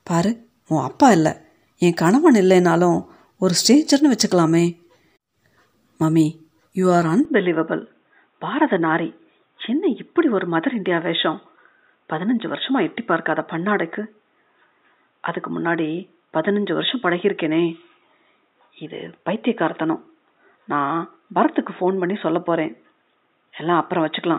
பாரு உன் அப்பா இல்லை என் கணவன் இல்லைனாலும் ஒரு ஸ்டேஜர்னு வச்சுக்கலாமே மம்மி யூ ஆர் அன்பிலீவபிள் பாரத நாரி என்ன இப்படி ஒரு மதர் இந்தியா வேஷம் பதினஞ்சு வருஷமாக எட்டி பார்க்காத பன்னாடைக்கு அதுக்கு முன்னாடி பதினஞ்சு வருஷம் பழகியிருக்கேனே இது பைத்தியக்காரத்தனம் நான் பரத்துக்கு ஃபோன் பண்ணி சொல்ல போகிறேன் எல்லாம் அப்புறம் வச்சுக்கலாம்